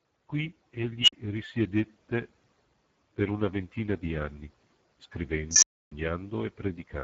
Qui egli risiedette per una ventina di anni, scrivendo, insegnando e predicando.